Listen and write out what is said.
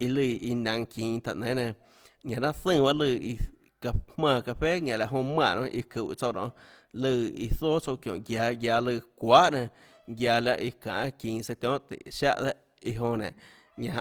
iã lùã iã naønå çinå táhå nénâ nenã ñanã nanâ zùnã bahâ lùã iã iã çaã mánã café ñanã laã jonã manè nonê iã çúhå tsouã nonê lùã iã zóâ tsouã çiónhå guiaå guiaå lùã çuahà nenã guiaå laâ iå çanê çinå søã tionhâ tùhå siáhå dehâ iã jonã nénå ñanã